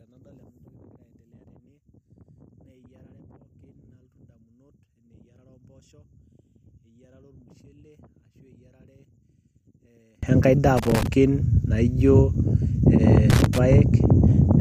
tenadol ena nagira aiendelea tene naa eyiarare ompoosho, eyiarat ormushele ashueyiarare ee enkai daa pookin naa aijo ee irpaek,